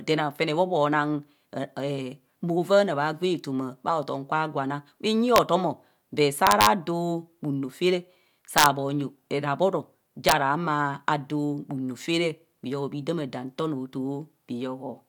then afene bho nang eh bho vaana bha gwi etoma bho atum kwa naa bhinyi otom o but saa ra duu bhu noor fere saa bho nyi rabbor o ja ra humo aduu bhu noor fere bhiyo bhi damadam nto noi otoo bhiyo